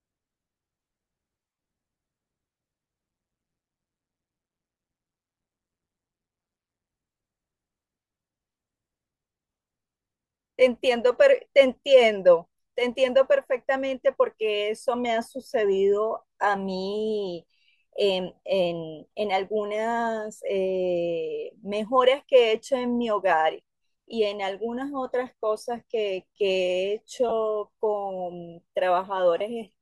Te entiendo, pero te entiendo, te entiendo perfectamente porque eso me ha sucedido a mí en, en- en algunas eh, mejoras que he hecho en mi hogar y en algunas otras cosas que, que he hecho con trabajadores